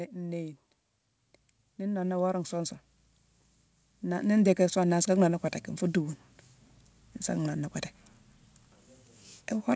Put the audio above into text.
néyine, ni nnooné wora nsuun sune, na-ni ndii kir song, nnansi ka nnhooné kotinké, nfuu duubune nsa nnooné kottinké. Iworé